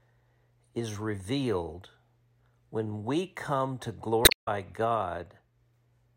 is revealed when we come to glorify God